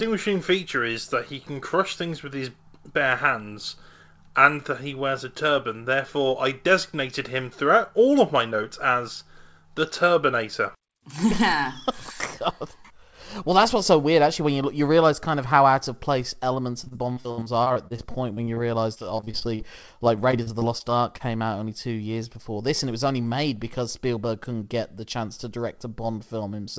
distinguishing like... feature is that he can crush things with his bare hands, and that he wears a turban. Therefore, I designated him throughout all of my notes as the Turbinator. oh, God. Well, that's what's so weird, actually, when you look, you realize kind of how out of place elements of the Bond films are at this point. When you realize that obviously, like Raiders of the Lost Ark came out only two years before this, and it was only made because Spielberg couldn't get the chance to direct a Bond film